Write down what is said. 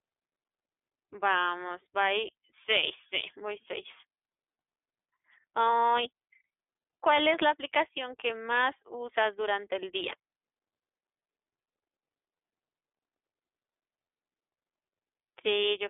Vamos, voy seis, sí, voy seis. Ay, ¿cuál es la aplicación que más usas durante el día? Sí, yo